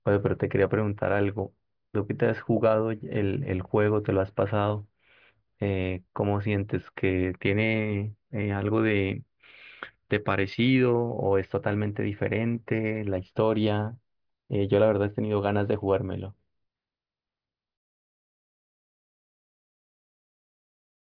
oye, pero te quería preguntar algo. ¿Tú que te has jugado el, el juego, te lo has pasado? Eh, ¿cómo sientes que tiene eh, algo de, de parecido o es totalmente diferente la historia? Eh, yo la verdad he tenido ganas de jugármelo.